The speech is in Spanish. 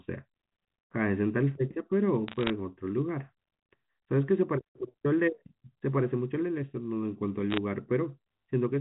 sea, caes en tal fecha, pero, pero en otro lugar. ¿Sabes que se parece mucho al de, se parece mucho al del estornudo en cuanto al lugar, pero siento que